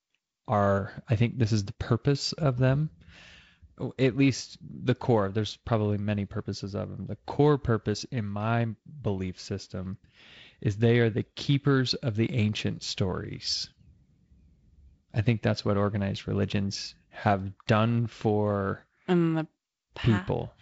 are i think this is the purpose of them oh, at least the core there's probably many purposes of them the core purpose in my belief system is they are the keepers of the ancient stories i think that's what organized religions have done for pa- people